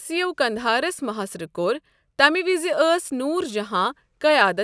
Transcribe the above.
فارسِیو قند ہارس محاصرٕ كوٚر، تمہِ وِزِ ٲس نوٗر جہاں قیادت